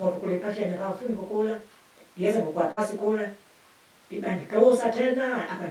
umoto kuli pakyanya pamfuniko gula, ndihesa nukwapasi gula, ndibandika wusa tena, apa